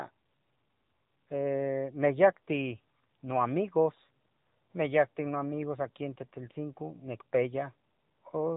meyacti. noamigos, meyacte noamigos aqui en Tetelcingo. necpeya, oh,